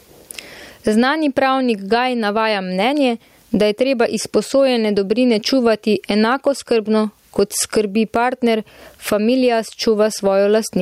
Znani pravnik Gaj navaja mnenje, da je treba izposojene dobrine čuvati enako skrbno, kot skrbni pater familias čuva svojo